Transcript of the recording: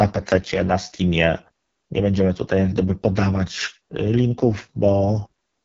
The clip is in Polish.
PC, na Steamie. Nie będziemy tutaj jak gdyby podawać y, linków, bo